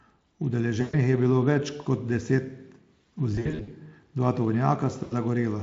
Udeleženih je bilo več kot deset vozil, dva tovornjaka sta zagorela.